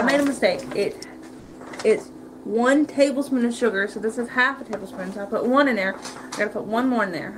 made a mistake. It it's one tablespoon of sugar, so this is half a tablespoon. So I put one in there. I gotta put one more in there.